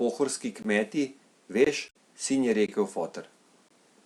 pohorski kmeti, veš, sin, je rekel foter.